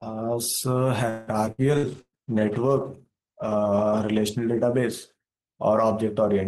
आ, उस hierarchical network relational database और object oriented